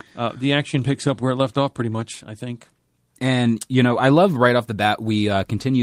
uh, the action picks up where it left off, pretty much. I think. And you know, I love right off the bat we uh, continue